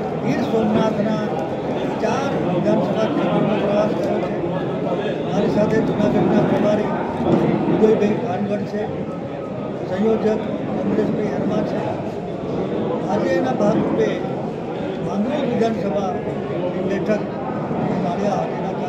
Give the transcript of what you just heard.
ગીર સોમનાથના ચાર વિધાનસભા ક્ષેત્રનો પ્રવાસ કર્યો છે મારી સાથે જૂનાગઢના પ્રભારી ઉદયભાઈ ખાનગઢ છે સંયોજક કોંગ્રેસભાઈ હરમા છે આજે એના ભાગરૂપે માંગરોળ વિધાનસભા બેઠક માળિયા એના